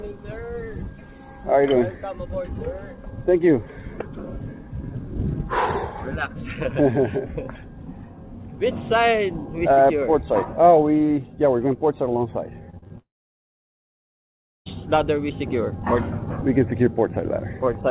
morning, sir. How are you doing? Welcome aboard, sir. Thank you. Relax. Which side we uh, secure? port side. Oh, we yeah, we're going port side alongside. ladder we secure? Port. We can secure port side ladder. Port side.